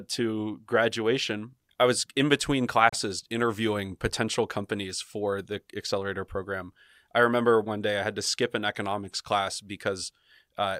to graduation, I was in between classes interviewing potential companies for the accelerator program I remember one day I had to skip an economics class because uh,